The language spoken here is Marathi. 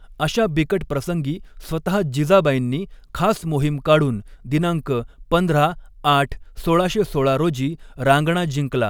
अशा बिकट प्रसंगी स्वतहा जिजाबाईंनी खास मोहिम काढून दिनांक पंधरा आठ सोळाशे सोळा रोजी रांगणा जिंकला.